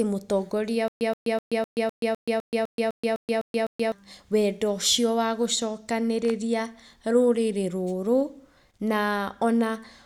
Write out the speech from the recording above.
mũtongoria wendo ũcio wa gũcokanĩrĩria rũrĩrĩ rũrũ, na